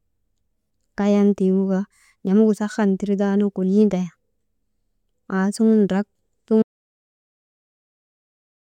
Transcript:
kayan tiigu kaa, n̰amugu sahan tir taanu kolii ndayan aasuŋun drak sugun